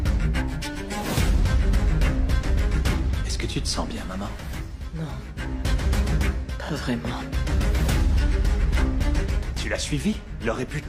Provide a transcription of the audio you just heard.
Est-ce que tu te sens bien, maman Non. Pas vraiment. Tu l'as suivi Il aurait pu te